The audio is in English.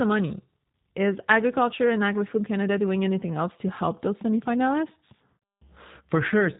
the money, is Agriculture and Agri-Food Canada doing anything else to help those semifinalists? For sure.